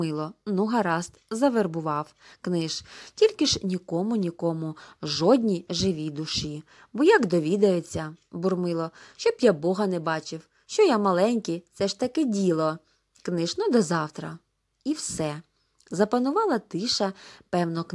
ну гаразд, завербував книж, тільки ж нікому, нікому, жодній живій душі. Бо як довідається, бурмило, щоб я бога не бачив, що я маленький, це ж таке діло. Книж, ну до завтра. І все. Запанувала тиша, певно,